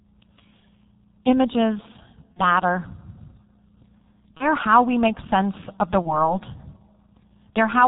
Images matter. They're how we make sense of the world. They're how